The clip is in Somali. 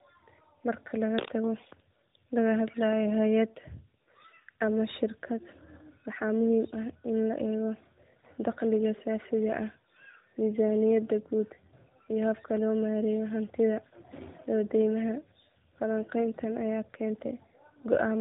Marka laga hadlayo hay’ad ama shirkad waxaa muhiim ah in la eego dakhliga saafiga ah miisaaniyadda guud iyo habka loo maareeyo hantida iyo deymaha. Falanqeyntan ayaa keenta go’aamo